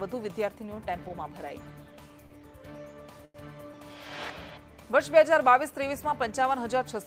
વધુ વિદ્યાર્થીનીઓ ટેમ્પોમાં ભરાઈ વર્ષ બે હજાર બાવીસ ત્રેવીસમાં પંચાવન હજાર છસો